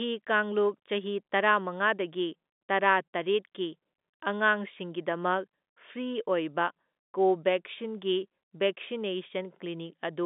ꯀꯥꯡꯂꯨꯞ ꯆꯍꯤ ꯇꯔꯥꯃꯉꯥꯗꯒꯤ ꯇꯔꯥꯇꯔꯦꯠꯀꯤ ꯑꯉꯥꯡꯁꯤꯡꯒꯤꯗꯃꯛ ꯐ꯭ꯔꯤ ꯑꯣꯏꯕ ꯀꯣꯕꯦꯛꯁꯤꯟꯒꯤ ꯕꯦꯛꯁꯤꯅꯦꯁꯟ ꯀ꯭ꯂꯤꯅꯤꯛ ꯑꯗꯨ